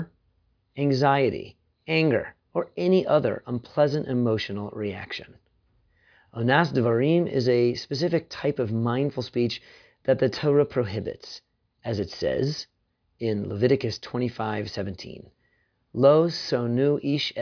anxiety, anger or any other unpleasant emotional reaction. Onas Devarim is a specific type of mindful speech that the Torah prohibits, as it says in Leviticus 25:17, Lo sonu ish